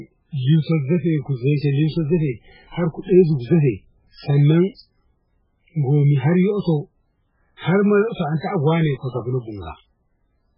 shen lisa zafe har ku dei su zafe sanan gomi har yoto har ma yyoto na wane ka zobna bunga